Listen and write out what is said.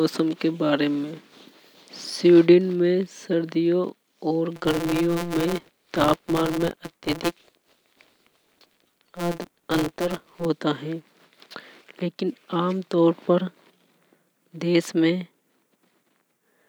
मौसम के बारे में स्वीडिल में सर्दियों और गर्मियां में तापमान में अत्यधिक अंतर होता है। लेकिन आमतौर पर देश में